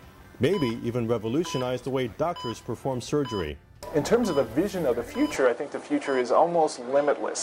Maybe even revolutionize the way doctors perform surgery. In terms of the vision of the future, I think the future is almost limitless.